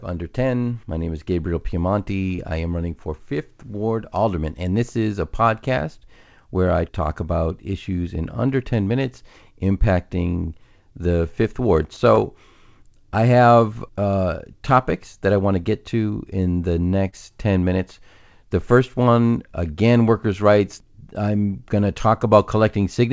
Under 10. My name is Gabriel Piemonte. I am running for 5th Ward Alderman, and this is a podcast where I talk about issues in under 10 minutes impacting the 5th Ward. So I have uh, topics that I want to get to in the next 10 minutes. The first one, again, workers' rights. I'm going to talk about collecting